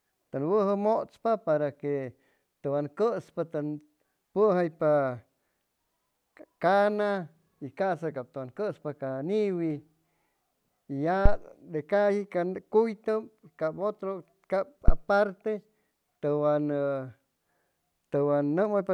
tun wuju mutdpa para que tuwan cuspa tun wuju mutspa para que tuwan cuspa tun pujaypa ca cana y casa tuwan cuspa ca niwi y ya de caji ca cuytum cab utru cab aparte tuwan tuwan numuypa